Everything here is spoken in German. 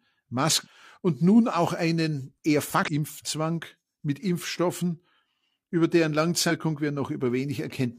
Maskenzwang und nun auch einen eher faktischen Impfzwang mit Impfstoffen über deren Langzeitwirkung wir noch über wenig Erkenntnisse